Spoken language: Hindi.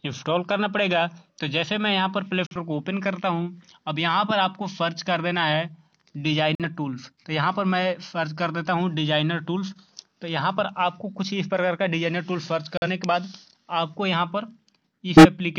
इंस्टॉल करना पड़ेगा तो जैसे मैं यहाँ पर प्ले स्टोर को ओपन करता हूँ अब यहाँ पर आपको सर्च कर देना है डिजाइनर टूल्स तो यहाँ पर मैं सर्च कर देता हूँ डिजाइनर टूल्स तो यहाँ पर आपको कुछ इस प्रकार का डिजाइनर टूल सर्च करने के बाद आपको यहाँ पर इस एप्लीकेशन